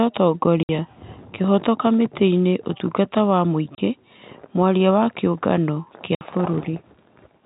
ũtongoria, kĩhooto, kamĩtĩ ya ũtungata wa mũingĩ , mwaria wa kĩũgano kĩa bũrũri,